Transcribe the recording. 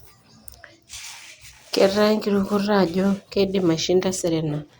Ketaa enkirukoto ajo keidim aishinda Serena.